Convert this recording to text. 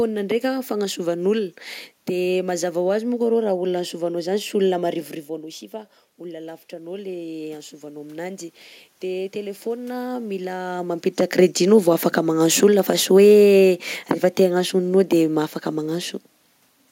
ndreka fagnatsovan'olo, de mazava ho azy moko arao raha olo antsovanao zany tsy olo marivorivo anao sy fa olo alavitra anao le antsovanao aminanjy, de téléphone mila mampiditra crédit anao vaoafaka magnantso olo fa tsy hoe rehefa te agnantso anao de mahafaka magnantso.